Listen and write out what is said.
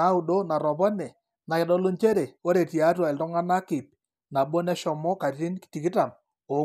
naaudo natopone naa keitodolu njere ore tiatua iltung'anak ip nabo neshomo katitin tikitam